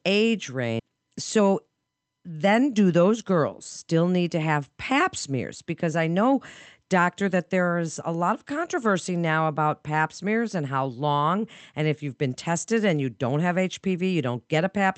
age range. So, then do those girls still need to have pap smears? Because I know, doctor, that there is a lot of controversy now about pap smears and how long. And if you've been tested and you don't have HPV, you don't get a pap